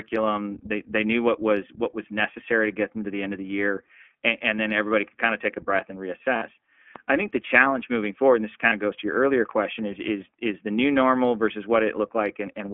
curriculum. They, they knew what was, what was necessary to get them to the end of the year. and, and then everybody could kind of take a breath and reassess. I think the challenge moving forward, and this kind of goes to your earlier question, is is is the new normal versus what it looked like and, and